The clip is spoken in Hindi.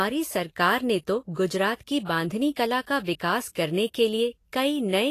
हमारी सरकार ने तो गुजरात की बांधनी कला का विकास करने के लिए कई नए